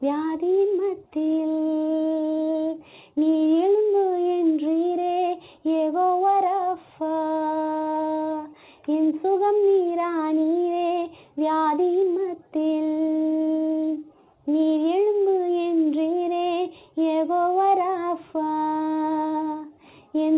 என் சுகம் நீரா நீரே வியாதியின் மத்தில் நீர் எழும்பு என்றீரே எகோவராஃபா என்